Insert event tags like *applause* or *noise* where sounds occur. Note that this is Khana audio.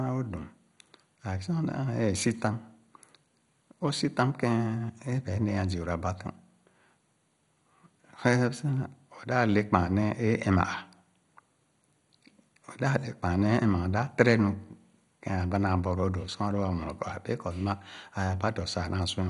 loo dum, like sor n´aa ãã bẽẽ sitam, õ´sitam kẽn ẽ ba è ne´a zuura ba tɔn, ẽhep si na, *unintelligible* ō´dap le kpããn nẽẽ é Ɛma ã, sor alõọ waa muena é kɔ a´bee kɔ numa ãã ye ba dɔ sah ã nãã sua,